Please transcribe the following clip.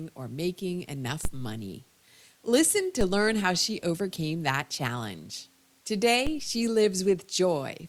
or making enough money. Listen to learn how she overcame that challenge. Today, she lives with joy,